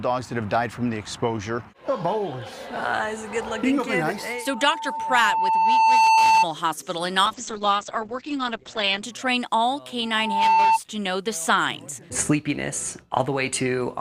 dogs that have died from the exposure. The Ah, he's a good looking kid. Nice. So Dr. Pratt with Wheat Ridge Animal Hospital and Officer Loss are working on a plan to train all canine handlers to know the signs. Sleepiness all the way to